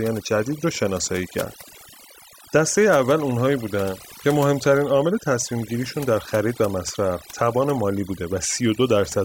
جدید رو شناسایی کرد. دسته اول اونهایی بودن که مهمترین عامل تصمیم گیریشون در خرید و مصرف توان مالی بوده و 32 درصد